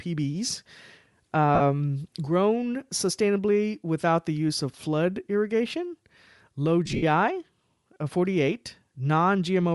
ppb's, um, grown sustainably without the use of flood irrigation, low GI, a 48, non-GMO